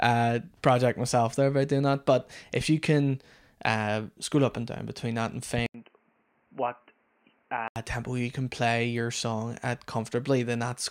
uh, project myself there by doing that. But if you can uh, scroll up and down between that and find what uh, tempo you can play your song at comfortably, then that's